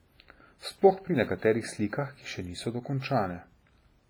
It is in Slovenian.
Sploh pri nekaterih slikah, ki še niso dokončane.